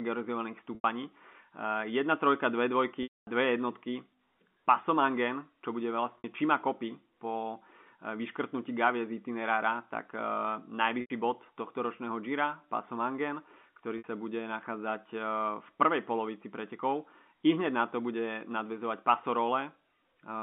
kategorizovaných stúpaní, 1 e, trojka, 2 dvojky dve jednotky. Pasomangen, čo bude vlastne Čima Kopy po e, vyškrtnutí Gavie z itinerára, tak e, najvyšší bod tohto ročného Gira, Pasomangen, ktorý sa bude nachádzať v prvej polovici pretekov. I hneď na to bude nadvezovať Pasorole,